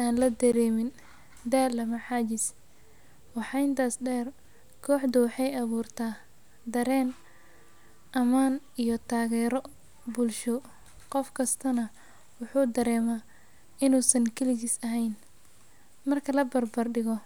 aan la dareemin daal ama caajis. Waxaa intaas dheer, kooxdu waxay abuurtaa dareen ammaan iyo taageero bulsho, qof kastana wuu dareemaa inuusan kaligiis ahayn. Marka la barbar dhigo